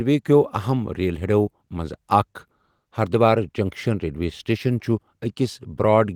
railway کٮ۪و اہم rail ہٮ۪ڈو منٛزٕ اکھ، ہردوار جنٛکشن ریلوے سٹیشن چھُ أکِس برٛاڈ